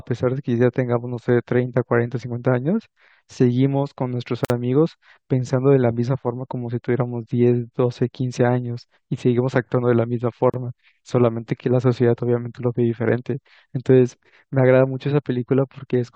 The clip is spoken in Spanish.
pesar de que ya tengamos, no sé, 30 40 50 años, seguimos con nuestros amigos pensando de la misma forma como si tuviéramos 10 12 15 años y seguimos actuando de la misma forma, solamente que la sociedad obviamente lo ve diferente. Entonces, me agrada mucho esa película porque es